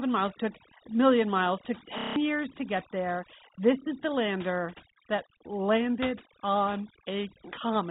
miles took million miles took 10 years to get there this is the lander that landed on a comet